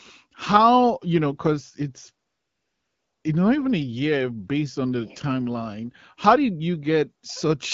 how you know because it's it's not even a year based on the timeline how did you get such